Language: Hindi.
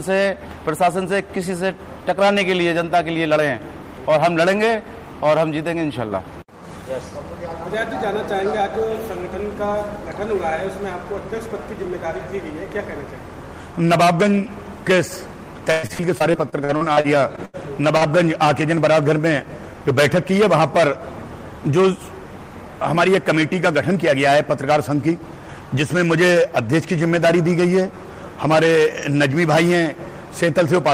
से प्रशासन से किसी से टकराने के लिए जनता के लिए लड़ें और हम लड़ेंगे और हम जीतेंगे इन मुजाहिद चाहेंगे आज जो संगठन का गठन हुआ है उसमें आपको अध्यक्ष पद की जिम्मेदारी दी गई है क्या कहना नवाबगंज के तहसील के सारे पत्रकारों ने आज यह नवाबगंज आकेजन बरात घर में जो बैठक की है वहाँ पर जो हमारी एक कमेटी का गठन किया गया है पत्रकार संघ की जिसमें मुझे अध्यक्ष की जिम्मेदारी दी गई है हमारे नजमी भाई हैं सेतल से